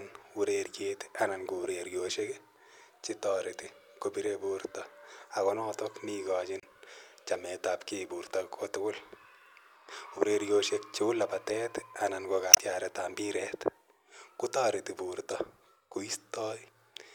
ureriet anan ko urerioshek che tareti kopire porto ako notok ne ikachin chamet ap gei porto ko tugul. Urerioshek che u lapatet anan kokatiaret ap mbiret koistai